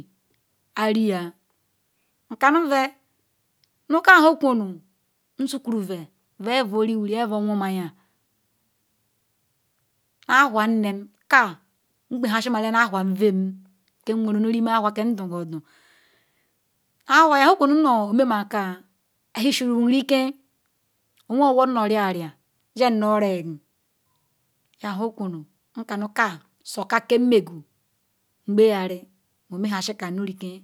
ariya. nkanu ve nu kamhukunu nsokuru ve be bia oriuiuri be bia owon-mayia ahua nnim ka nkpehasimana ahua vem kenweru rima ahuakam ndugwuodu ohuayam nhe kunru nnememakaa ewhi surum oken owe-owonearara nsham nu oroiqwu yahukunu kanu ka suka kemegu nqbeyari nmehasika nu ruike